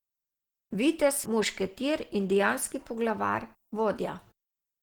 Vitez, mušketir, indijanski poglavar, vodja.